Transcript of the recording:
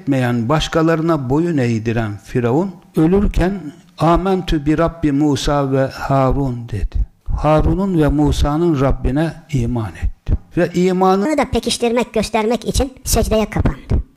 etmeyen, başkalarına boyun eğdiren Firavun ölürken Amentü bi Rabbi Musa ve Harun dedi. Harun'un ve Musa'nın Rabbine iman etti. Ve imanını da pekiştirmek, göstermek için secdeye kapandı.